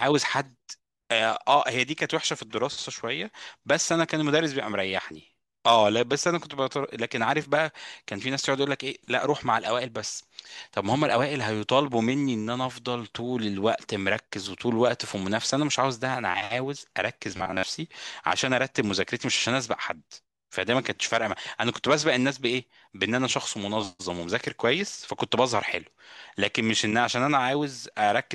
عاوز حد اه آه، هي دي كانت وحشه في الدراسه شويه بس انا كان المدرس بيبقى مريحني اه لا بس انا كنت بطر... لكن عارف بقى كان في ناس تقعد يقول لك ايه لا روح مع الاوائل بس طب ما هم الاوائل هيطالبوا مني ان انا افضل طول الوقت مركز وطول الوقت في منافسه انا مش عاوز ده انا عاوز اركز مع نفسي عشان ارتب مذاكرتي مش عشان اسبق حد فده ما كانتش فارقه مع... انا كنت بسبق الناس بايه بان انا شخص منظم ومذاكر كويس فكنت بظهر حلو لكن مش ان عشان انا عاوز اركز